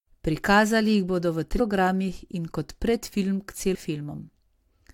Prikazali jih bodo v programih in kot predfilm k filmom.